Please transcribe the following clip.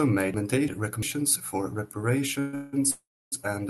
made recommendations for reparations and